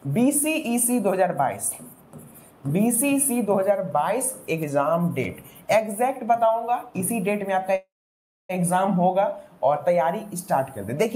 BCEC C e दो BCC 2022 exam date exact बताऊंगा इसी डेट में आपका एग्ज़ाम होगा और तैयारी स्टार्ट कर दे